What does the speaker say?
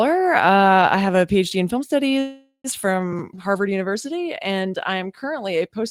Uh, I have a PhD in film studies from Harvard University, and I am currently a